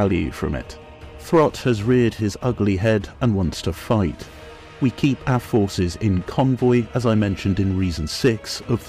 value from it. Throt has reared his ugly head and wants to fight, we keep our forces in convoy, as I mentioned in Reason 6 of